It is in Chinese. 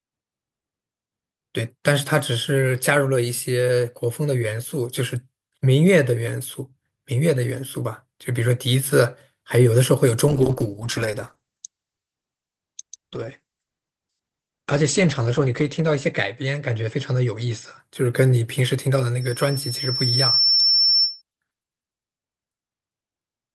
对，但是他只是加入了一些国风的元素，就是民乐的元素，民乐的元素吧，就比如说笛子，还有的时候会有中国鼓之类的，对。而且现场的时候，你可以听到一些改编，感觉非常的有意思，就是跟你平时听到的那个专辑其实不一样。